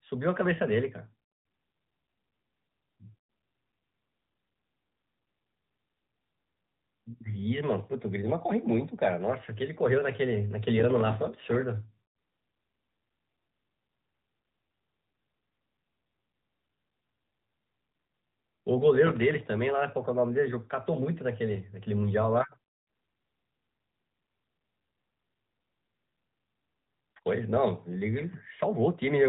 subiu a cabeça dele, cara. Griezmann, puto, o Griezmann corre muito, cara. Nossa, o que ele correu naquele, naquele ano lá foi um absurdo. O goleiro deles também lá, qual que é o nome dele? Jogou- Catou muito naquele, naquele Mundial lá. Foi, não, ele ele salvou o time em